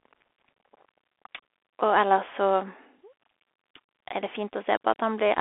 Og ellers så er det fint å se på at han blir